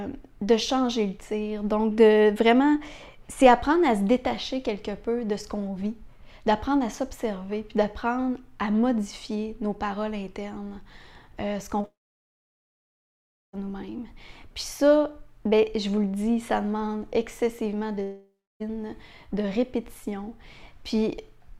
de changer le tir. Donc, de vraiment, c'est apprendre à se détacher quelque peu de ce qu'on vit d'apprendre à s'observer, puis d'apprendre à modifier nos paroles internes, euh, ce qu'on nous-mêmes. Puis ça, ben, je vous le dis, ça demande excessivement de discipline, de répétition. Puis